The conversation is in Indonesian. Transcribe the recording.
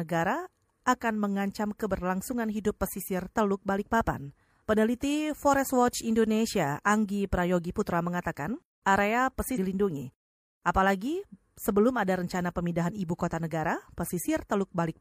negara akan mengancam keberlangsungan hidup pesisir Teluk Balikpapan. Peneliti Forest Watch Indonesia, Anggi Prayogi Putra mengatakan, area pesisir dilindungi. Apalagi Sebelum ada rencana pemindahan ibu kota negara, pesisir Teluk